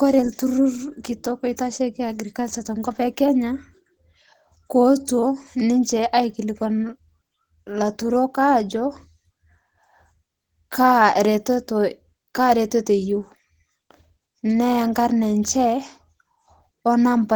Koree olturur kitok oitashieki agriculture tenkop ekenya kooto ninche aikilikuan larutok aajo kaaretoto eyieu neya nkarn enche o nambai